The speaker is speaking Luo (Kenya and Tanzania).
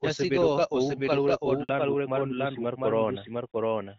nyasigo osebedo ka oum kaluwore kod landruok mar midhusi mar korona,